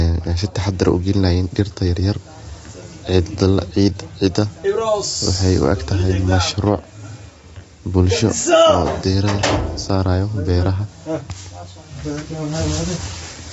ay si taxadar u gelnaayn dhirteh yaryar, cidda la ciid. Cidda waxay u aagta hay in mashruuc bulsho oo dheeraad saarayo beeraha.